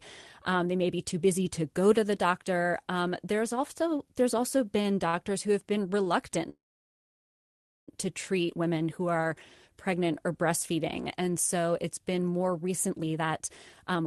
um, they may be too busy to go to the doctor um, there's also there's also been doctors who have been reluctant to treat women who are pregnant or breastfeeding and so it's been more recently that um,